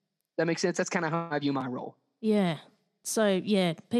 That makes sense. That's kind of how I view my role. Yeah, so yeah,